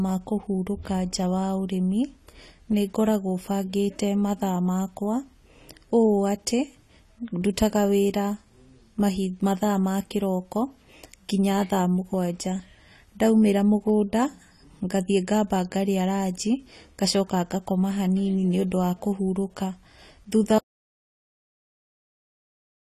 ma kũhurũka nja wa ũrĩmi, nĩ ngoragwo bangĩte mathaa makwa ũũ atĩ ndutaga wĩra mathaa ma kĩroko kinya thaa mũgwanja. Ndaumĩra mũgũnda, ngathiĩ ngamba ngarĩa ranji, ngacoka ngakoma hanini nĩũndũ wa kũhurũka. Thutha